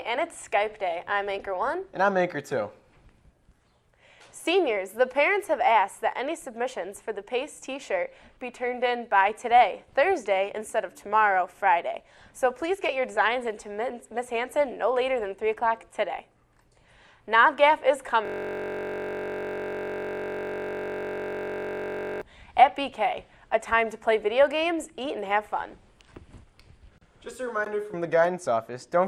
and it's Skype day. I'm Anchor 1. And I'm Anchor 2. Seniors, the parents have asked that any submissions for the PACE t shirt be turned in by today, Thursday, instead of tomorrow, Friday. So please get your designs into Miss Hanson no later than 3 o'clock today. NAVGAF is coming. at BK a time to play video games, eat, and have fun. Just a reminder from the guidance office, don't